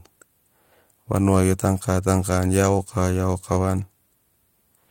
Vanugai getanu kava tanu kavani geiago kava iago kavani